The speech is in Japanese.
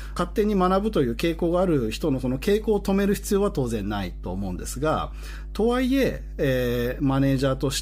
勝手に学ぶという傾向がある人のその傾向を止める必要は当然ないと思うんですが、とはいえ、えー、マネージャーとし